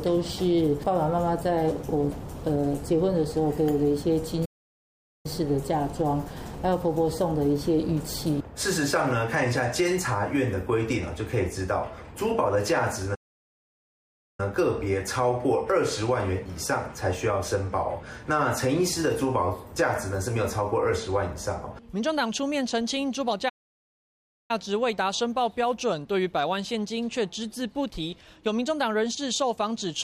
都是爸爸妈妈在我。呃，结婚的时候给我的一些金饰的嫁妆。还有婆婆送的一些玉器。事实上呢，看一下监察院的规定啊，就可以知道珠宝的价值呢，个别超过二十万元以上才需要申报。那陈医师的珠宝价值呢是没有超过二十万以上哦。民众党出面澄清，珠宝价值未达申报标准，对于百万现金却只字不提。有民众党人士受访指